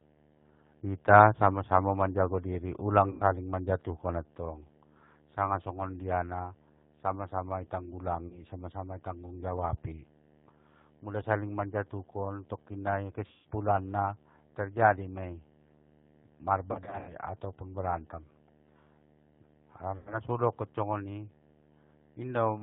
ita sama sama manjago diri, ulang saling manjatuhkon antong, sanga songondiana sama sama i tanggulangi sama sama i tanggung jawapi, mula saling manjatuhkon tokkin nai kesimpulanna, terjadi mei, marbadai atopun berantam, harana so udokon songoni, inda u